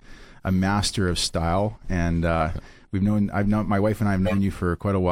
a master of style, and we've known I've known my wife and I have known you for quite a